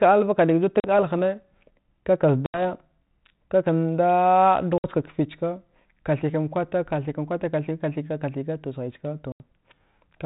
alva kadikaju tag alhne kaka zdaya kaka ndaɗdughuchka kfichka kathikan kwata kathikan kwata kathika-kathika-kathika to sghaichka to